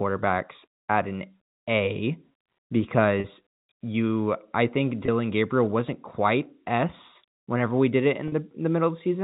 quarterbacks at an A because you, I think Dillon Gabriel wasn't quite S whenever we did it in the, the middle of the season.